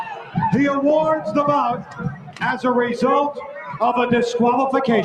He awards the bout as a result of a disqualification.